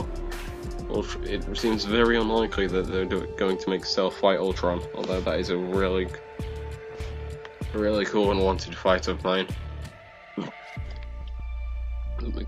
it seems very unlikely that they're going to make Cell fight Ultron, although that is a really, really cool and wanted fight of mine.